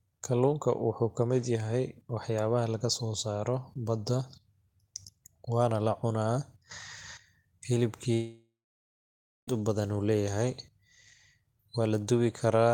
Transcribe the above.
Kaluunka waxuu kamid yahay wax yaabaha lagasoo saaro badda ,waana la cunaa ,hilibkiisa u badan uu lee yahay ,waa la dubi karaa